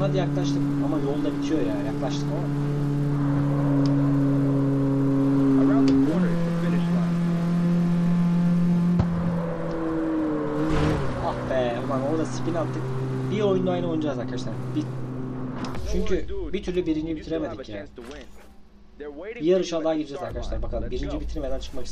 geçiyor ya yaklaştık ama. Ah be ulan orada spin attık. Bir oyunda aynı oynayacağız arkadaşlar. Bir... Çünkü bir türlü birinci bitiremedik ya. Bir yarışa daha gireceğiz arkadaşlar bakalım. Birinci bitirmeden çıkmak